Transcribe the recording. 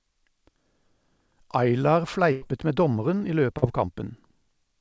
Aylar fleipet med dommeren i løpet av kampen.